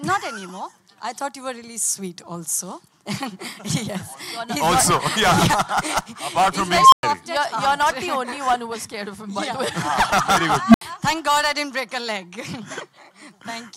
not anymore. I thought you were really sweet also. yes. Also, not, yeah. yeah. Apart from scary. You're, you're, not the only one who was scared of him, by the way. Ah, thank God I didn't break a leg. thank